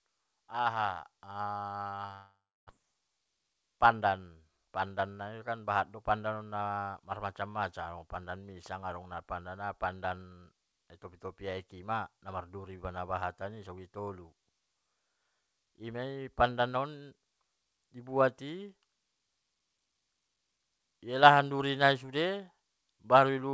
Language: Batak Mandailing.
aha pandan. pandai nai bahat do kan pandan on marmacam-macam adong na pandan misang, adong na pandan na ditopi aek i namarduri i nasegi tolu. iam pandan i di buat i di belahan duri nai sude baru di